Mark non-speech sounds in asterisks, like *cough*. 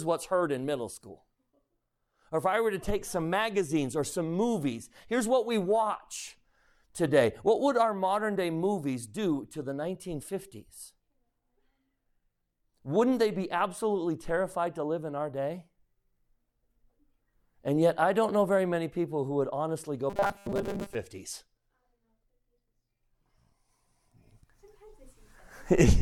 what's heard in middle school? Or if I were to take some magazines or some movies, here's what we watch today. What would our modern day movies do to the 1950s? Wouldn't they be absolutely terrified to live in our day? And yet, I don't know very many people who would honestly go back and live in the 50s. *laughs*